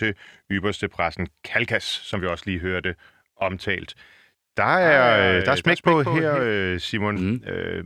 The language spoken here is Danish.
til ypperste pressen Kalkas, som vi også lige hørte omtalt. Der er, øh, der er smæk på her, øh, Simon. Mm.